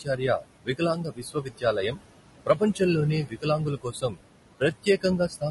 వికలాంగ విశ్వవిద్యాలయం ప్రపంచంలోనే వికలాంగుల కోసం ప్రత్యేకంగా